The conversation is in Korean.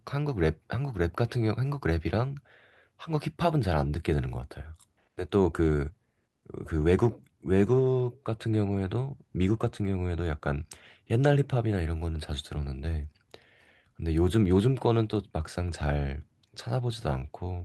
한국 랩 한국 랩 같은 경우 한국 랩이랑 한국 힙합은 잘 안 듣게 되는 것 같아요. 근데 또 그, 그 외국, 외국 같은 경우에도, 미국 같은 경우에도 약간 옛날 힙합이나 이런 거는 자주 들었는데, 근데 요즘, 요즘 거는 또 막상 잘 찾아보지도 않고,